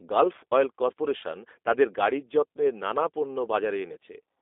Gulf Oil Corporation তাদের গাড়ির যত্নের নানা পণ্য বাজারে এনেছে